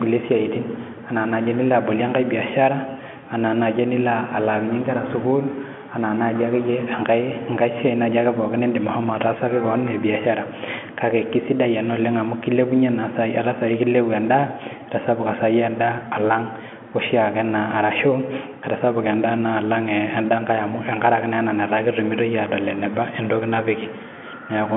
nkulie siaitin anaa naji enilo abolie enkae biashara, anaa naji enilo alaakinye nkera sukuul, enaa naaji akeyie enkae enkae siai naaji ake pookin niindim ashomo ataasaki kewon e biashara. Kake ke sidai ena oleng' amu kilepunye naa saai etaa saai kilepu endaa etasapuka saai endaa alang' oshi ake naa arashu etasapuka endaa naa alang' ee enda nkae amu tenkaraki naa ena netaa ketumitoi aadol eneba entoki napiki. Neeku